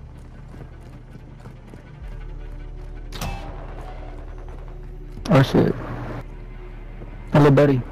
Oh shit. Hello, buddy.